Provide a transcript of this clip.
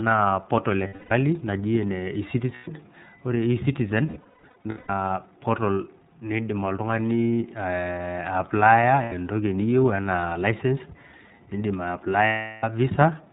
naa portal esirkali naji ene E citizen ore E citizen naa portal nindim oltung'ani ayaplaya entoki niyieu enaa license nindim ayaplaya Visa